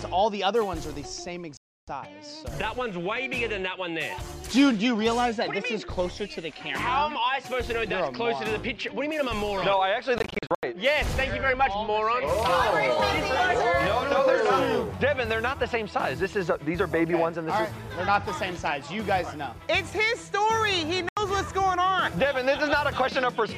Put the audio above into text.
All the other ones are the same exact size. So. That one's way bigger than that one there. Dude, do you realize that this is closer to the camera? how am I supposed to know that's closer to the picture? What do you mean I'm a moron? No, I actually think he's right. Yes, thank you very much, oh, moron. Oh. Oh. No, no, they're not. Devin, they're not the same size. This is a, these are baby okay. ones, and this is. They're not the same size. You guys right. know. It's his story. He knows what's going on. Devin, this is not a question of